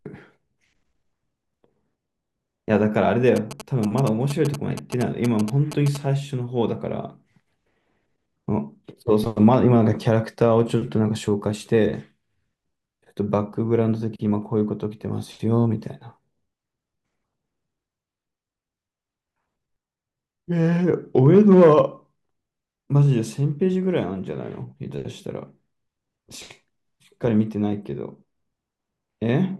いや、だからあれだよ。多分まだ面白いとこまで行ってないの。今、本当に最初の方だから、うんそうそう、まあ、今なんかキャラクターをちょっとなんか紹介して、ちょっとバックグラウンド的に今こういうこと起きてますよ、みたいな。えー、俺のは、マジで1000ページぐらいあるんじゃないの下手したら。しっかり見てないけど。え